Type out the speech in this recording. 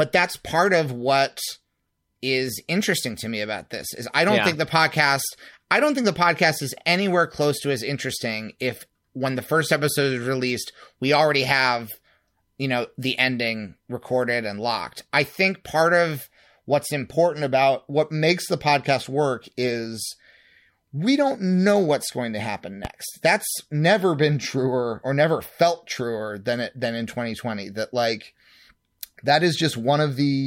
but that's part of what is interesting to me about this is I don't yeah. think the podcast, I don't think the podcast is anywhere close to as interesting if when the first episode is released, we already have you know, the ending recorded and locked. I think part of what's important about what makes the podcast work is we don't know what's going to happen next. That's never been truer or never felt truer than it than in 2020 that like that is just one of the